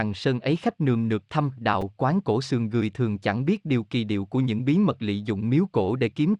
Hằng Sơn ấy khách nườm nượp thăm đạo quán cổ sườn người thường chẳng biết điều kỳ diệu của những bí mật lợi dụng miếu cổ để kiếm